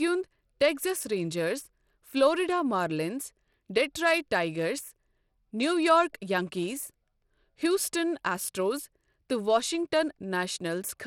گِیُونٛد Texas Rangers, Florida Marlins, Detroit Tigers, New York Yankees, Houston Astros, تہٕ Washington Nationals